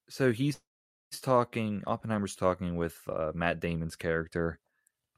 So he's talking. Oppenheimer's talking with uh, Matt Damon's character.